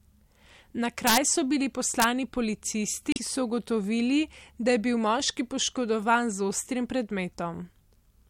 Na kraj so bili poslani policisti, ki so ugotovili, da je bil moški poškodovan z ostrim predmetom.